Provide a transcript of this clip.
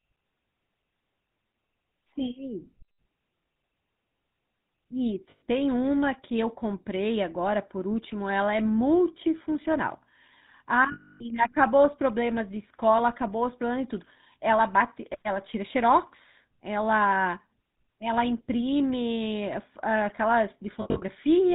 Sim. Isso. Tem uma que eu comprei agora, por último, ela é multifuncional. Ah, menina, acabou os problemas de escola, acabou os problemas de tudo. Ela bate, ela tira xerox, ela, ela imprime ah, aquelas de fotografia.